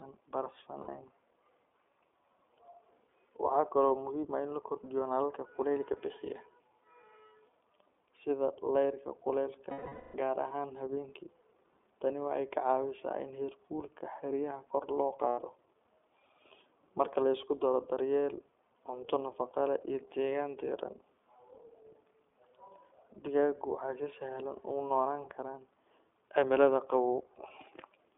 barafsanayn. Waxaa kale oo muhiim ah in la kordhiyo nalalka kuleylka bixiya, sida laydhka kuleylka, gaar ahaan habeenkii. Tani waxay ka caawisaa in heer kulka xeryaha kor loo qaado. Marka la isku daro daryeel, cunto nafaqo leh iyo degaan diiran, digaaggu waxay si sahlan ugu noolaan karaan cimilada qabow.